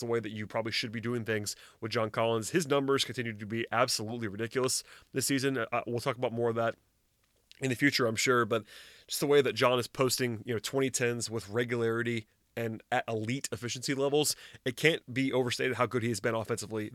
the way that you probably should be doing things with John Collins. His numbers continued to be absolutely ridiculous this season. Uh, uh, we'll talk about more of that in the future, I'm sure. But just the way that John is posting, you know, 2010s with regularity and at elite efficiency levels. It can't be overstated how good he has been offensively